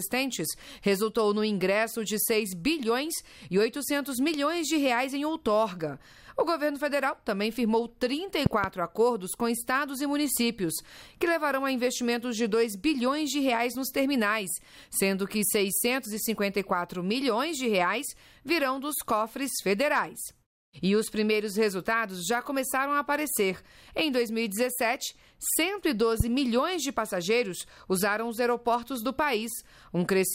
existentes resultou no ingresso de 6 bilhões e 800 milhões de reais em outorga. O governo federal também firmou 34 acordos com estados e municípios, que levarão a investimentos de 2 bilhões de reais nos terminais, sendo que 654 milhões de reais virão dos cofres federais. E os primeiros resultados já começaram a aparecer. Em 2017, 112 milhões de passageiros usaram os aeroportos do país, um